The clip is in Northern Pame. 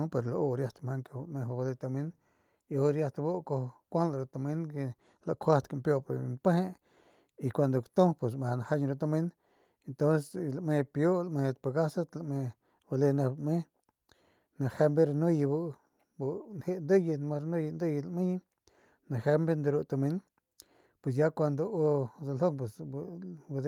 pero lau riat mjang ke lame mjau bale tamen y u riat bu kuaju kual ru tamen lakjuat kampiup biu npeje y cuando gatu pus meje lajañ biu tamen y entonces lame piu lame pagasat bale nep lame najañbe ranuye bu ndiye bu nu mas ranuye bu lameyi najañbe de ru tamen y ya cuando u daljung pus bu